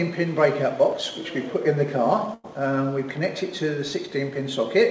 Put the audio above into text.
pin breakout box which we put in the car. Um, we've connected to the 16 pin socket